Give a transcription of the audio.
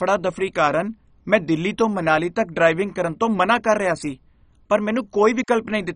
ਹਫੜਾ ਦਫੜੀ ਕਾਰਨ ਮੈਂ ਦਿੱਲੀ ਤੋਂ ਮਨਾਲੀ ਤੱਕ ਡ੍ਰਾਈਵਿੰਗ ਕਰਨ ਤੋਂ ਮਨ੍ਹਾ ਕਰ ਰਿਹਾ ਸੀ, ਪਰ ਮੈਨੂੰ ਕੋਈ ਵਿਕਲਪ ਨਹੀਂ